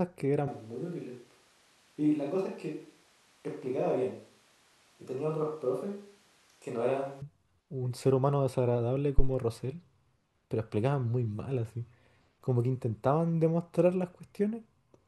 que eran muy útiles. Y la cosa es que explicaba bien. Y tenía otros profes que no eran un ser humano desagradable como Rosel, pero explicaban muy mal así. Como que intentaban demostrar las cuestiones,